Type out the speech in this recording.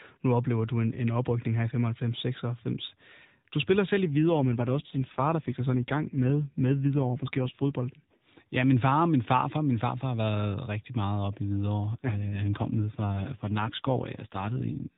Nu oplever du en, en oprykning her i 95, 96. Du spiller selv i Hvidovre, men var det også din far, der fik dig sådan i gang med, med Hvidovre, måske også fodbolden? Ja, min far min farfar. Min farfar har været rigtig meget op i Hvidovre. Ja. Uh, han kom ned fra, fra Nakskov af og startede